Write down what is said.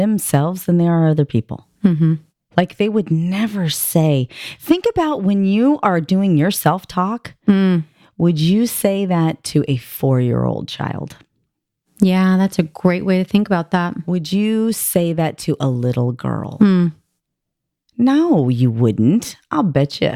themselves than they are other people. Mm-hmm. Like they would never say, think about when you are doing your self talk. Mm would you say that to a four year old child? Yeah, that's a great way to think about that. Would you say that to a little girl? Mm. No, you wouldn't. I'll bet you.